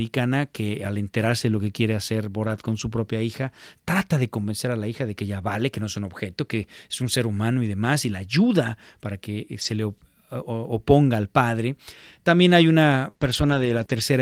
afroamericana que al enterarse de lo que quiere hacer Borat con su propia hija, trata de convencer a la hija de que ya vale, que no es un objeto, que es un ser humano y demás, y la ayuda para que eh, se le oponga al padre. También hay una persona de la tercera